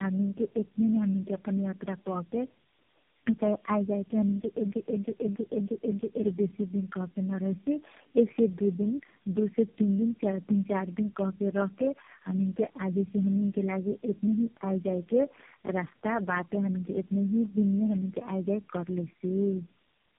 हमिनके येतनेमे हमिने कहके चाहि आए, जाइके बेसि दिन नरहैसि । एक, दुई दिन, दुइ तीन चार दिन रहके, हमिनके आजाइसि । हमिनके लागि, आए, जाएके, रास्ता पेरा येतनेहि दिनमे, हमिनके आएजाए करैसि ।